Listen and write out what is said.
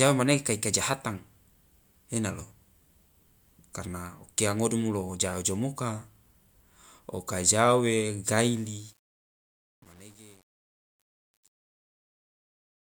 kajawe mane kai kajahatang ena lo karna okia ngodumu lo ja ojomoka okajawe gaili manege menurut ngoji inao